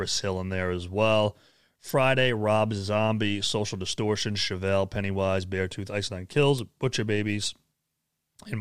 Hill in there as well. Friday, Rob Zombie, Social Distortion, Chevelle, Pennywise, Beartooth, Ice Nine Kills, Butcher Babies, and